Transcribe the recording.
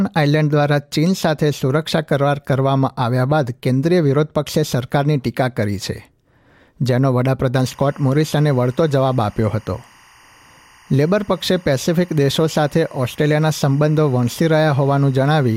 island દ્વારા ચીન સાથે સુરક્ષા કરાર કરવામાં આવ્યા બાદ કેન્દ્રીય વિરોધ પક્ષે સરકારની ટીકા કરી છે જેનો વડાપ્રધાન સ્કોટ મોરિસને વળતો જવાબ આપ્યો હતો લેબર પક્ષે પેસિફિક દેશો સાથે ઓસ્ટ્રેલિયાના સંબંધો વણસી રહ્યા હોવાનું જણાવી